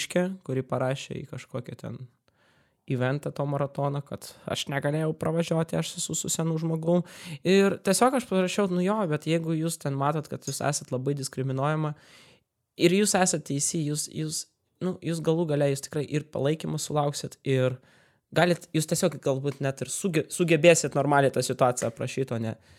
kuri parašė į kažkokią ten įventą to maratoną, kad aš negalėjau pravažiuoti, aš esu su senu žmogum. Ir tiesiog aš parašiau, nu jo, bet jeigu jūs ten matot, kad jūs esat labai diskriminuojama ir jūs esate teisi, jūs, jūs, nu, jūs galų galiai jūs tikrai ir palaikymą sulauksit, ir uh, galit jūs tiesiog galbūt net ir suge, sugebėsit normaliai tą situaciją aprašyti, o ne